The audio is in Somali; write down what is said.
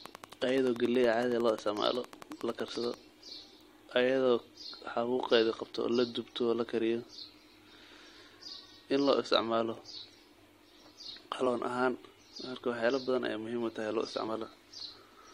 ayidoo gelay ah caadi loo istacmaalo, lakarsado, ayidoo xabuuqeeda qabto oo la dubto lakariyo, in loo istacmaalo qoloon ahaa. Marka waxyaala badan ayaa muhiim utahay loo istacmaalo.